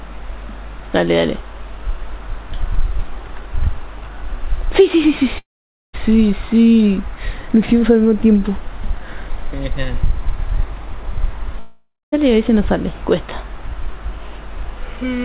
Dale, dale. Sí, sí, sí, sí, sí, sí, Lo hicimos al mismo tiempo. sale y a veces no sale. Cuesta.